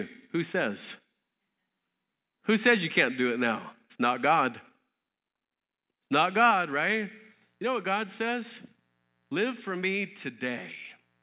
Who says? Who says you can't do it now? It's not God. It's not God, right? You know what God says? Live for me today.